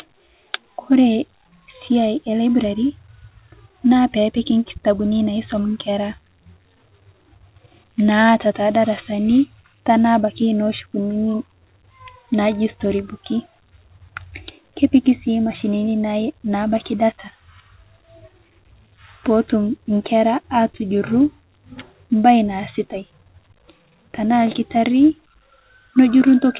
Kore siai elaiburari naa peebiki nkitabuni naisom nkera, naata te darasani tanaa sii noshi kunini naaji srorybuki, kepiki abaki machenini naabaki data, pootum nkera atujuru mbae naasitae, tanaa lkitarii najuru ntoki